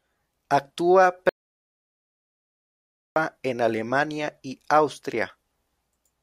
Actúa Europa, en Alemania y Austria.